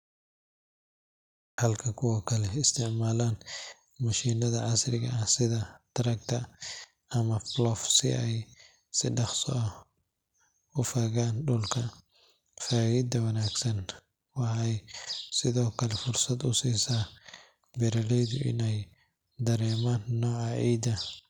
sabbaynta, halka kuwa kale isticmaalaan mashiinada casriga ah sida tractor ama plough si ay si dhakhso ah u fagaan dhulka. Faagidda wanaagsan waxay sidoo kale fursad u siisaa beeraleyda in ay dareemaan nooca ciidda,